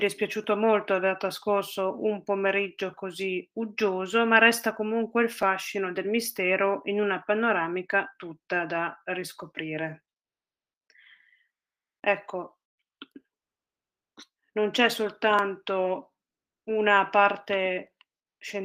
dispiaciuto molto aver trascorso un pomeriggio così uggioso, ma resta comunque il fascino del mistero in una panoramica tutta da riscoprire. Ecco, non c'è soltanto una parte